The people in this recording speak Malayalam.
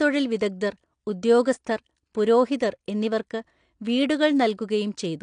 കൈത്തൊഴില്‍വിദഗ്ധര്‍, ഉദ്യോഗസ്ഥർ, പുരോഹിതര്‍ എന്നിവർക്ക് വീടുകൾ നൽകുകയും ചെയ്തു.